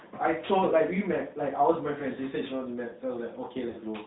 I told like we met like I was my friend she said she want to met so I was like okay let's go